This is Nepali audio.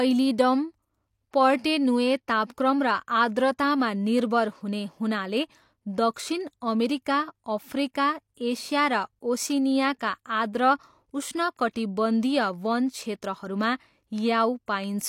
पैलिडम पर्टेनुए तापक्रम र आर्द्रतामा निर्भर हुने हुनाले दक्षिण अमेरिका, अफ्रिका, एसिया र ओसिनियाका आर्द्र उष्णकटिबन्धीय वन क्षेत्रहरूमा याऊ पाइन्छ।